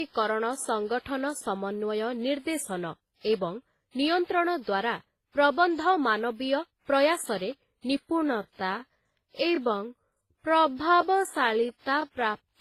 ସଂଗଠନ ସମନ୍ଵୟ ନିର୍ଦ୍ଦେଶନ, ଏବଂ ନିୟନ୍ତ୍ରଣଦ୍ଵାରା ପ୍ରବନ୍ଧ ମାନବୀୟ ପ୍ରୟାସରେ ନିପୂଣତା ଏବଂ ପ୍ରଭାବଶାଳୀତା ପ୍ରାପ୍ତ